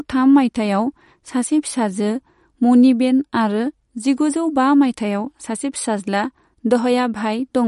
थाम माइथायाव सासे फिसाजो, मणिबेन आरो जिगुजौ बा माइथायाव सासे फिसाज्ला, दहयाभाई